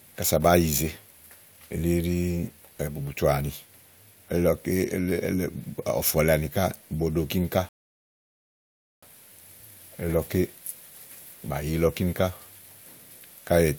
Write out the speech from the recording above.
kása bàáa yize elí ɖíí bubutu àni elílɔké ɔ̀fɔ̀ lèe àni káà bo ɖo kíni ká elílɔké, bà yilɔ kíni ká káèè